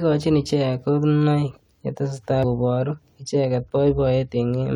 Kikochin icheket konunoik ye tesetai koburu icheket boiboyet eng